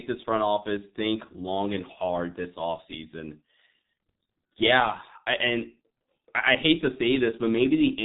this front office think long and hard this offseason. Yeah, I, and I hate to say this, but maybe the